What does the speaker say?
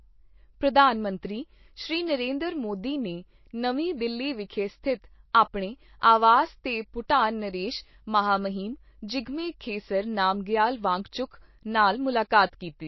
ਪ੍ਰਧਾਨ ਮੰਤਰੀ, ਸ਼੍ਰੀ ਨਰਿੰਦਰ ਮੋਦੀ ਨੇ ਨਵੀਂ ਦਿੱਲੀ ਵਿਖੇ ਸਥਿਤ ਆਪਣੇ ਆਵਾਸ ਤੇ ਭੂਟਾਨ ਨਰੇਸ਼ ਮਹਾਮਹਿਮ "ਜਿਗਮੇ ਖੇਸਰ ਨਾਮਗਯਾਲ ਵਾਂਗਚੁਕ" ਨਾਲ ਮੁਲਾਕਾਤ ਕੀਤੀ।